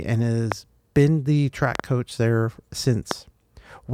and is been the track coach there since. We